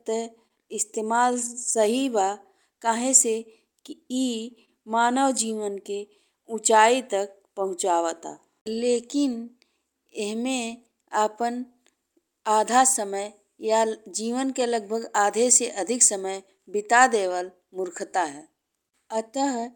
ते ई इस्तेमाल सही बा कहल सकेला ई मानव जीवन के ऊँचाई तक पहुँचावत लेकिन एह में आपन आधा समय या जीवन के लगभग आधा से अधिक समय बिता देवल मूर्खता है। अतः